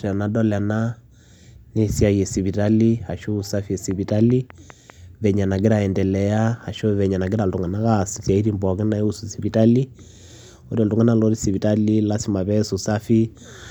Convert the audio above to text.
tenadol ena nee esiai e sipitali ashu usafi e sipitali venye nagira aendelea ashu venye nagira iltung'anak aas isiaitin pookin naiusu sipitali. Ore iltung'anak latii sipitali lazima pees usafi